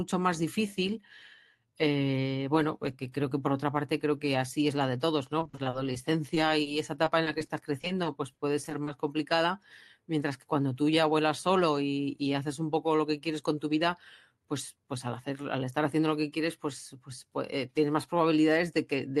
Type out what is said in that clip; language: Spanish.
mucho más difícil eh, bueno, eh, que creo que por otra parte creo que así es la de todos, ¿no? Pues la adolescencia y esa etapa en la que estás creciendo, pues puede ser más complicada, mientras que cuando tú ya vuelas solo y, haces un poco lo que quieres con tu vida, pues, pues al, hacer, al estar haciendo lo que quieres, pues, pues, pues eh, tienes más probabilidades de, que, de